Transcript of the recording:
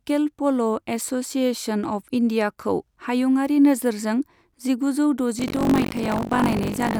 cycle polo association of इण्डियाखौ हायुङारि नोजोरजों जिगुजौ द'जिद' मायथाइयाव बानायनाय